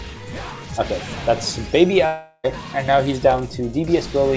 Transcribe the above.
Okay, that's Baby out and now he's down to DBS Broly